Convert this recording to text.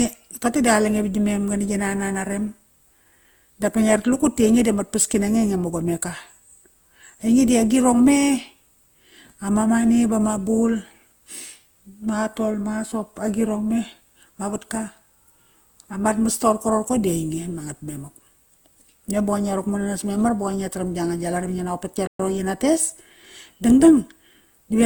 toqote da qalengo va gi mem ngana gi nan ana rem. Dapa ngia rat lagut ti amat paski nange ainge ama gomeka. Ainge di agirong me. Ama money bama bul. Ma tol, ma sop, agirong me. Ma vatka. Amat mas toqorko roqorko di ainge ma ngat memak. Me ba qoi ngia rak mu nanas memar ba qoi ngia taram yanga gia lat ive ngia naqot pat gia roqi yi nates, dangdang dive ya